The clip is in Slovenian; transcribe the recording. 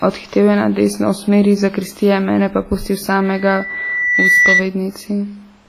Odhitel je na desno, v smeri zakristije, mene pa pustil samega v spovednici.